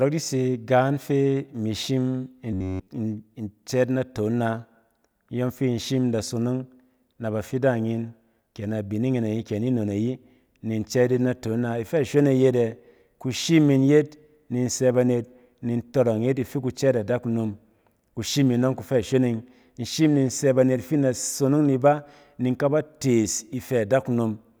di se dof fi in shim ni cɛɛt naton na nyɔng fi in shini ni da sonong nɛ bafidang yin ke ne abinining yin, ke ni non ayi in da cɛɛt yit naon na, ife ashon e yet, kushim yet ne in se banet ni in tɔrɔng yit azatou kucɛɛt adakunon, kushim yin yɔng kufɛ ashon e, in shin in se banet fi in da sonong ni iba nin kaba tees ifa adakunon